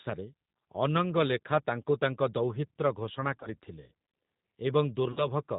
ଅନୁସାରେ, ଅନଙ୍ଗଲେଖା ତାଙ୍କୁ ତାଙ୍କ ଦୌହିତ୍ର ଘୋଷଣା କରିଥିଲେ ଏବଂ ଦୁର୍ଲଭକ